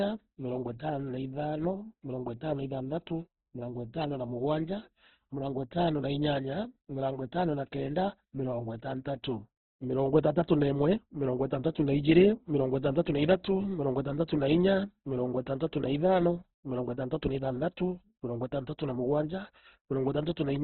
mirongo itano na ithano. mirongo itano na ithanthatu. mirongo itano na mugwanja. mirongo itano na inyanya. mirongo itano na kenda. mirongo itantatu, mirongo itantatu na imwe. mirongo itantatu na iijirimirongo itantatu na ithatu. mirongo itantatu na inya. mirongo itantatu na ithano, mirongo itantatu na ithanthatu mirongo itantatu na mugwanja. mirongo itantatu na